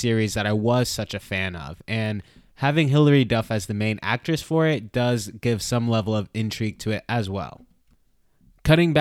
series that I was such a fan of. And having Hilary Duff as the main actress for it does give some level of intrigue to it as well. Cutting